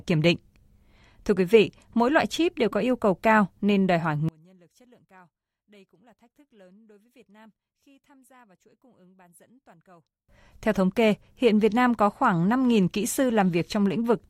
kiểm định. Thưa quý vị, mỗi loại chip đều có yêu cầu cao nên đòi hỏi nguồn nhân lực chất lượng cao. Đây cũng là thách thức lớn đối với Việt Nam khi tham gia vào chuỗi cung ứng bán dẫn toàn cầu – theo thống kê, hiện Việt Nam có khoảng 5.000 kỹ sư làm việc trong lĩnh vực